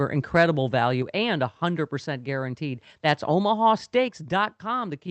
incredible value, and 100% guaranteed. That's omahasteaks.com. The